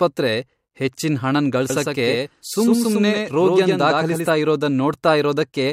ಆಸ್ಪತ್ರೆ ಹೆಚ್ಚಿನ್ ಹಣನ್ ಗಳಸಕ್ಕೆ ಸುಮ್ ಸುಮ್ನೆ ರೋಗಿಯನ್ ದಾಖಲಿಸ್ತಾ ಇರೋದನ್ ನೋಡ್ತಾ ಇರೋದಕ್ಕೆ